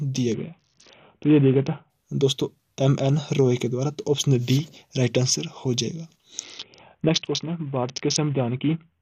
दिया गया तो यह दिया गया था दोस्तों एम एन रॉय के द्वारा तो ऑप्शन डी राइट आंसर हो जाएगा नेक्स्ट क्वेश्चन है भारत के संविधान की